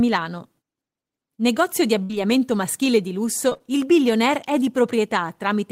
Milano. Negozio di abbigliamento maschile di lusso, il billionaire è di proprietà, tramite